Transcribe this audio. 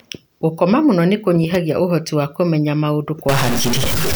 Gũkoma mũno nĩkũnyihagia ũhoti wa kũmenya maũndu kwa hakiri.